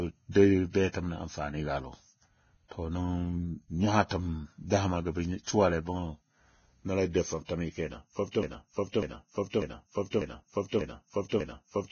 dou betəm nən amfanigɔ lɔ. Tɔ nəngo nyatəm damagɔ bə suwale bəngo nəl a dau fəbtəmi kenan. Fəbtəmɔ amfanigo